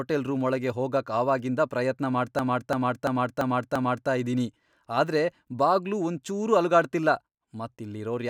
hotel room ಒಳ್ಗೆ ಹೋಗಕ್ ಅವಾಗಿಂದ್ ಪ್ರಯತ್ನ ಮಾಡ್ತಾ ಇದ್ದೀನಿ, ಆದ್ರೆ ಬಾಗ್ಲು ಒಂದ್ ಚೂರೂ ಅಲುಗಾಡ್ತಿಲ್ಲ, ಮತ್ ಇಲ್ಲಿ ಇರೋರ್